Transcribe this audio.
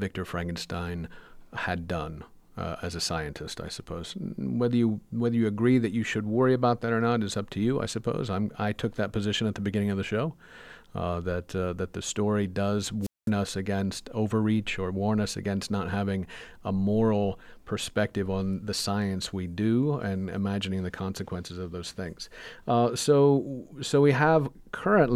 Victor Frankenstein had done uh, as a scientist, I suppose. Whether you whether you agree that you should worry about that or not is up to you, I suppose. I'm, I took that position at the beginning of the show. Uh, that uh, that the story does warn us against overreach or warn us against not having a moral perspective on the science we do and imagining the consequences of those things. Uh, so so we have currently,